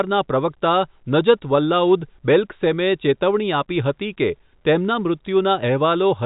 પ્રવક્તા, Najat Vallaud બેલ્કસેમે ચેતવણી આપી હતી કે તેમના મૃત્યુના અહેવાલો